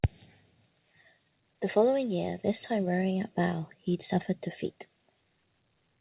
The following year, this time rowing at bow, he suffered defeat.